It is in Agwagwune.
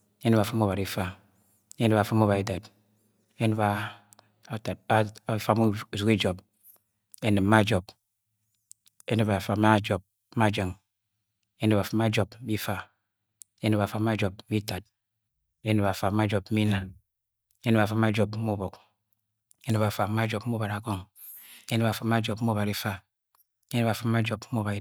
en+p afa ma ubarifa, ẹnṫp afa ma ubaided, enṫp afa ma uzugejọp, enṫp afa ma jop, enṫp afa ma jọp ma jẹng, enṫp afa ma jọp ma itad, anṫp afa majọp ma inna, enṫp afa ma jọp ma ubọk, ẹnṫp afa ma jop ma uragong, ẹnṫp afa ma jọp ma ubarifa, enṫp afa ma jop ma ubaidad